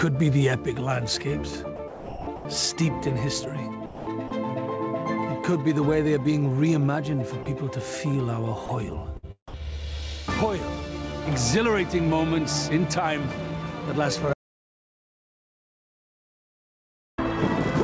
could be the epic landscapes, steeped in history. It could be the way they are being reimagined for people to feel our hwyl. Hwyl. Exhilarating moments in time that last forever.